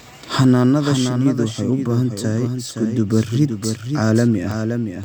Xannaanada shinnidu waxay u baahan tahay iskudubarid caalami ah.